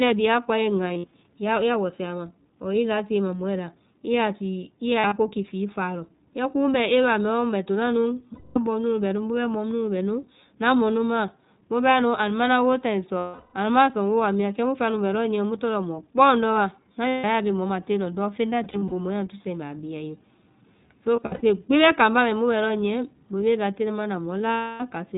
bhii a koae lɔ ya wɛsɛ ama, ɔɔ i latii ma mɔɛ la, i ya a ko kipi i fáa lɔ, kɛ komu ŋ bɛ area mɔɛɔ mbɛ tona nu, ŋ bɔ munu bɛ nu, mu bɛ mɔ munu bɛ nu ŋna mɔ nu maã, mu bɛa nu, anu ma ŋna wa banda sɔ, anu ma a sɔ ŋwooa mia, kɛ mu fɛa nu mu bɛ lɔ niyɛ, mu tɔŋ lɔɔ mɔ kpɔ lɔndɔ́ wa, ŋna jaya bee mɔ ma tée lɔndɔ́ feŋ la tie ŋ boo mɔa ŋ tusae mbɛ i bi mbɛ a bee a ye. So kase gbi bee kambá mai, mu bɛ lɔ niyɛ, mu bee lati mana mɔ laa. kase